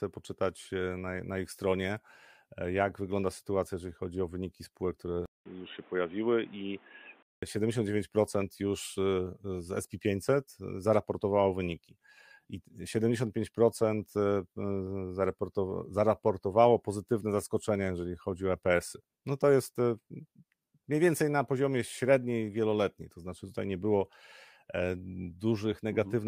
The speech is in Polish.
sobie poczytać na, na ich stronie. E, jak wygląda sytuacja, jeżeli chodzi o wyniki spółek, które już się pojawiły i 79% e, już e, z SP500 zaraportowało wyniki. I 75% zaraportowało pozytywne zaskoczenia, jeżeli chodzi o EPS-y. No to jest mniej więcej na poziomie średniej wieloletniej, to znaczy tutaj nie było E, dużych mhm. negatywnych